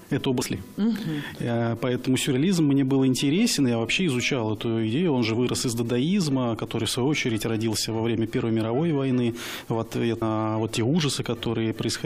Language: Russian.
это образ мысли. Угу. Э, поэтому сюрреализм мне был интересен. Я вообще изучал эту идею. Он же вырос из дадаизма, который, в свою очередь, родился во время Первой мировой войны в ответ на вот те ужасы, которые происходили